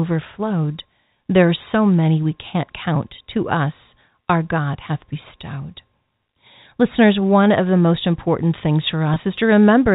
overflowed. There are so many we can't count. To us, our God hath bestowed. Listeners, one of the most important things for us is to remember